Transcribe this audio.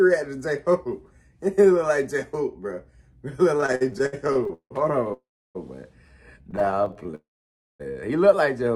react to J-Hope. He look like J-Hope, bro. look like j Hold on, man. Nah, I'm playing. He look like j though,